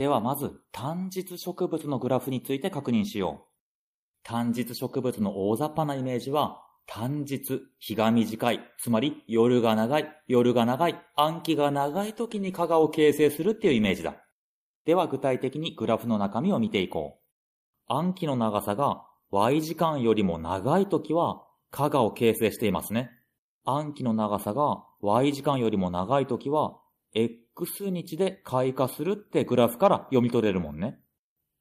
ではまず、単日植物のグラフについて確認しよう。単日植物の大雑把なイメージは、単日、日が短い、つまり夜が長い、夜が長い、暗記が長い時に加賀を形成するっていうイメージだ。では具体的にグラフの中身を見ていこう。暗記の長さが y 時間よりも長い時は加賀を形成していますね。暗記の長さが y 時間よりも長い時は、x 日で開花するってグラフから読み取れるもんね。